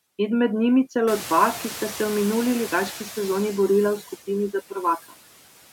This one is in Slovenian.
In med njimi celo dva, ki sta se v minuli ligaški sezoni borila v skupini za prvaka.